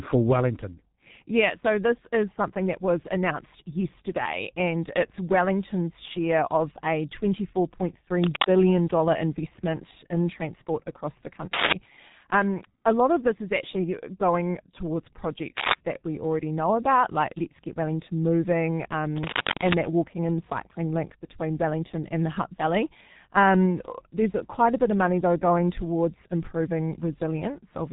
for Wellington? Yeah, so this is something that was announced yesterday, and it's Wellington's share of a $24.3 billion investment in transport across the country. Um, a lot of this is actually going towards projects that we already know about, like Let's Get Wellington Moving um, and that walking and cycling link between Wellington and the Hutt Valley. Um, there's quite a bit of money, though, going towards improving resilience.